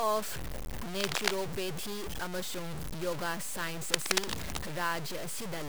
of naturopathy ꯑꯃꯁꯨꯡ yoga science ꯑꯁꯤ ꯔꯥꯖ꯭ꯌ ꯑꯁꯤꯗ